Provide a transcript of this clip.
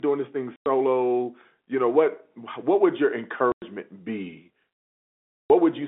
doing this thing solo? You know, what what would your encouragement be? What would you